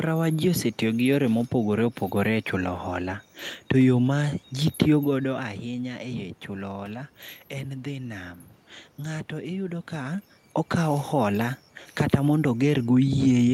ji osetiyo gi yore mopogore opogore e chulohola to yo maji tiyogo ahinya echulo hola en dhi nam. Ng'atomiyudo ka okawomhola kata mondo ogergo yieye,